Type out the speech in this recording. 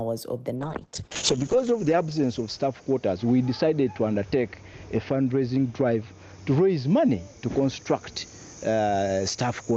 hours of the night. So, because of the absence of staff quarters, we decided to undertake a fundraising drive to raise money to construct uh, staff